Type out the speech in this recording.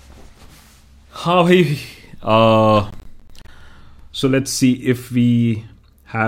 Howie, uh, so let's see if we have